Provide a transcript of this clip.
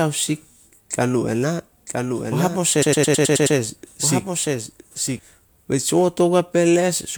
ao sik ka nu ena. O habos e sik. Me soot ogua peles,